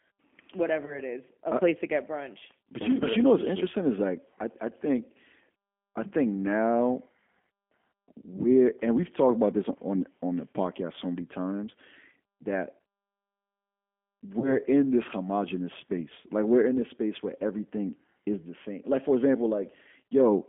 whatever it is, a I, place to get brunch. But you but you know what's interesting is like I, I think I think now we're and we've talked about this on on the podcast so many times that we're in this homogenous space. Like we're in this space where everything is the same. Like for example, like yo,